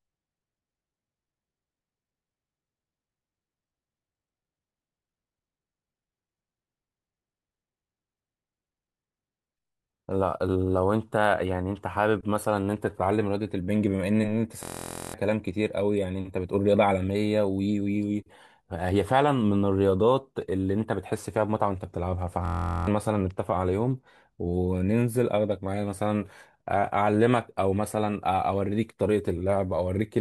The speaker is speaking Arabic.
لا لو انت يعني انت حابب مثلا ان انت تتعلم رياضة البنج بما ان ان انت كلام كتير قوي يعني انت بتقول رياضة عالمية وي وي وي هي فعلا من الرياضات اللي انت بتحس فيها بمتعة وانت بتلعبها فاحنا مثلا نتفق على يوم وننزل اخدك معايا مثلا أ- اعلمك او مثلا أ- اوريك طريقة اللعب اوريك